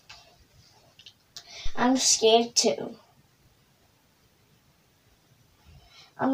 I'm scared too. I'm